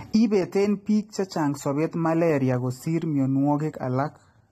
Ipeten piik chechang sobeet malaria kosiir myonwogik alak